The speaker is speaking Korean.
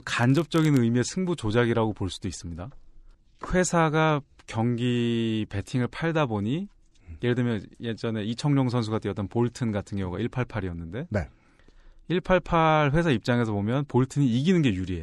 간접적인 의미의 승부 조작이라고 볼 수도 있습니다. 회사가 경기 배팅을 팔다 보니 예를 들면 예전에 이청용 선수가 뛰었던 볼튼 같은 경우가 188이었는데 네. 188 회사 입장에서 보면 볼튼이 이기는 게 유리해요.